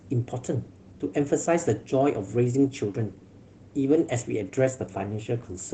important to emphasise the joy of raising children even as we address the financial concerns